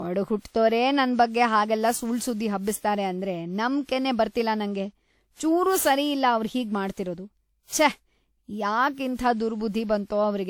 ಒಡಹುಟ್ದೋರೇ ನನ್‌ ಬಗ್ಗೆ ಹಾಗೆಲ್ಲ ಸುಳ್ಳ್‌ ಸುದ್ದಿ ಹಬ್ಬಿಸ್ತಾರೆ ಅಂದ್ರೆ ನಂಬ್ಕೆನೇ ಬರ್ತಿಲ್ಲ ನಂಗೆ! ಚೂರೂ ಸರಿಯಲ್ಲ ಅವ್ರ್‌ ಹೀಗ್‌ ಮಾಡ್ತಿರೋದು.. ಛೇ! ಯಾಕಿಂಥ ದುರ್ಬುದ್ಧಿ ಬಂತು ಅವ್ರಿಗೆ.